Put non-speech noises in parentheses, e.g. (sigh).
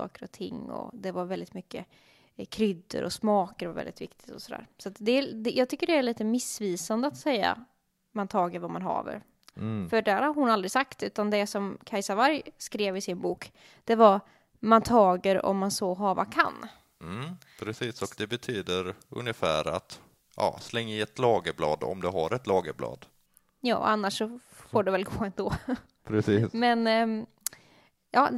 saker och ting och det var väldigt mycket eh, kryddor och smaker var väldigt viktigt och sådär. Så det, det, jag tycker det är lite missvisande att säga man tager vad man haver. Mm. För där har hon aldrig sagt, utan det som Kajsa Warg skrev i sin bok, det var man tager om man så hava kan. Mm, precis, och det betyder ungefär att ja, släng i ett lagerblad om du har ett lagerblad. Ja, annars så får det väl gå ändå. (laughs) Precis. Men ehm, ja, det,